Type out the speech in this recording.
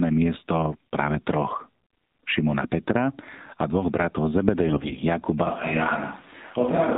miesto práve troch. Šimona Petra a dvoch bratov Zebedejových, Jakuba a Jána. Lebo práve